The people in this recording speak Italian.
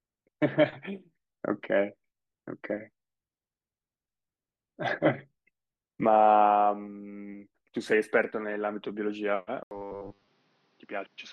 Ok, ok. Ma mm, tu sei esperto nell'ambito biologia eh, o ti piace